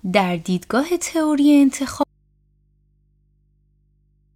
در دیدگاه تئوری انتخاب